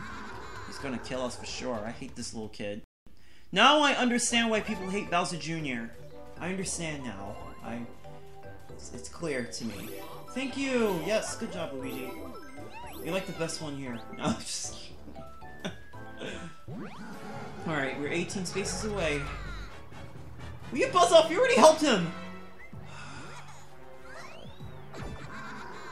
He's gonna kill us for sure. I hate this little kid. Now I understand why people hate Bowser Jr. I understand now. I... It's, it's clear to me. Thank you! Yes, good job, Luigi. You're like the best one here. No, I'm just Alright, we're 18 spaces away. Will you buzz off? You already helped him!